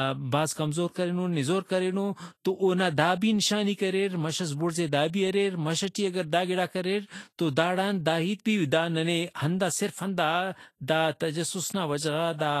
بھاز کمزور کرینونزور کرینو تو اونا دا بھی نشانیک اریر مَش ئس بُڑزے دا بھی اریر مَش ئٹی اگر دا گڑاک اریر تو داڑان دا ہیت بھی دا ننے ہندا صرف ہندا دا تجسس وجہ غا دا